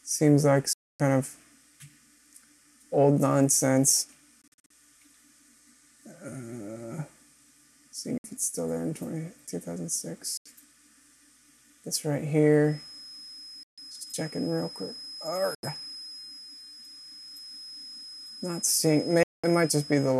seems like kind of old nonsense. Uh, seeing if it's still there in 20, 2006. This right here. Just checking real quick. Arrgh. Not seeing. Maybe it might just be the